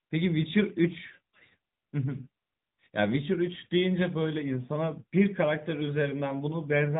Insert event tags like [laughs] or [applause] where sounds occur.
Peki Witcher 3 [laughs] ya Witcher 3 deyince böyle insana bir karakter üzerinden bunu benzer